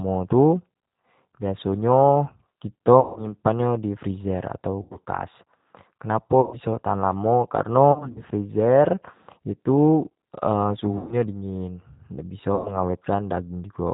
tu, biaso nyo kito mneyimpan nyo di freezer atau kulkas, kenapo biso tahan lamo, kareno di freezer itu suhu nyo dingin biso mengawetkan daging jugo,